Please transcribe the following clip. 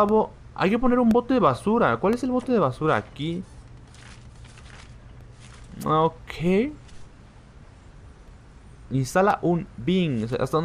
lavabo. Hay que poner un bote de basura. ¿Cuál es el bote de basura aquí? Ok. Instala un Bing. hasta donde